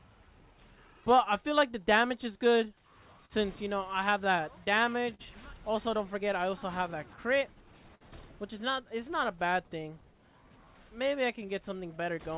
But I feel like the damage is good since, you know, I have that damage. Also, don't forget, I also have that crit, which is not, it's not a bad thing. Maybe I can get something better